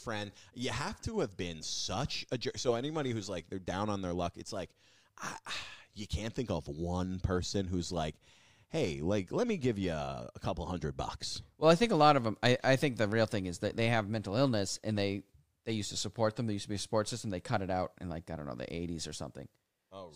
friend. You have to have been such a jerk. So anybody who's like they're down on their luck, it's like I, you can't think of one person who's like, hey, like, let me give you a, a, couple hundred bucks. Well, I think a lot of them, I, I think the real thing is that they have mental illness and they, they used to support them. They used to be a support system. They cut it out in like, I don't know, the 80s or something. Oh,